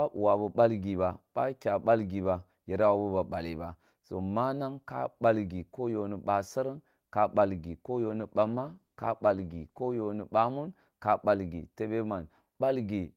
wawu balgiba, ba kya balgiba, yira wawu ba balleh ba, so manang ka balgi ko yoni basereng ka balgi ko yoni bammah ka balgi, ko yoni bamun ka balgi tebe man, balgi